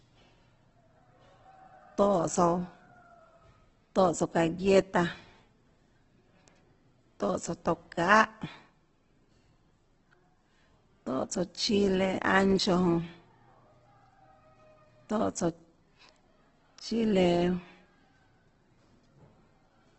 toè tsouã toè tsouã galleta toè tsouã tsouã tsouã çahà toè tsouã chile ancho jonã toè tsouã chile